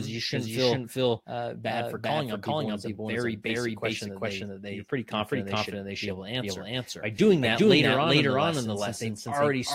because you shouldn't feel uh, bad for calling on people when it's a very basic question that they you're pretty confident they should be able to answer by doing that later on in the lesson since they've